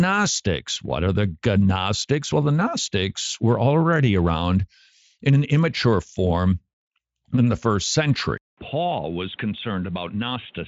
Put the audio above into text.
Gnostics. What are the Gnostics? Well, the Gnostics were already around in an immature form in the first century. Paul was concerned about Gnosticism